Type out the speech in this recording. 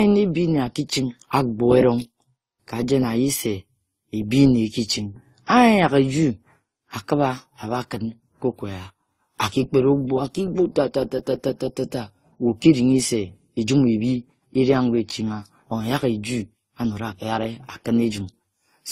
yen ebi nne a kiching a gbua erong. Ka jen a yi se ebi nne e ki ching. A yen n nyagheju khibha a bha khin koko eya a kikpet ogbu, a ki gbu ta ta ta ta we okiringhi se ejum ebhie ri ago e chungha or nyagheju a nora a yare a khin ejun so